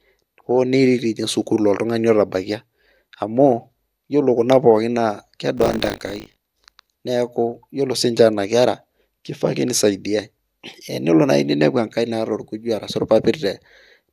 hoo nirik dii ninye sukuul oltungani otabaikia, amu, iyiolo Kuna pookin naa kedoolta Enkai. neeku iyiolo sii ninche nena kera, kifaa ake nisaidiae .. tenelo naji ninepu enkae naata olkuju arashu ilpapit,